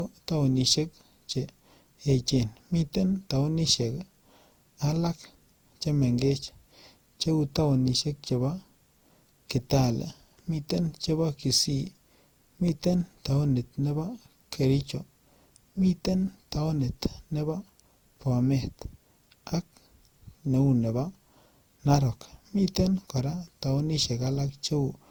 taonisiek cheechen, miten taosheek alak chemengech cheuu taonisiek cheboo kitale , miten taonit nebo kericho. Miten taonit nebo bomet ih ak neuu nebo narok miten taonisiek alak cheuu